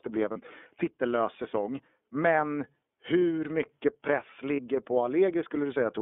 det blev en titellös säsong. Men hur mycket press ligger på Allegri skulle du säga